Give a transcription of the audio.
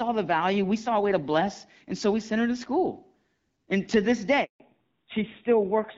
saw the value, we saw a way to bless, and so we sent her to school. And to this day, she still works